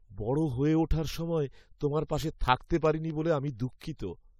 বড় হয়ে ওঠার সময় তোমার পাশে থাকতে পারিনি বলে আমি দুঃখিত।